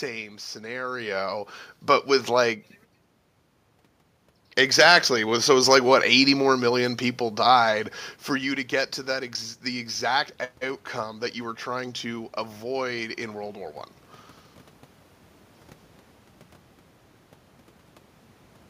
same scenario, but with like Exactly. Well, So it's like what eighty more million people died for you to get to that ex- the exact outcome that you were trying to avoid in World War One.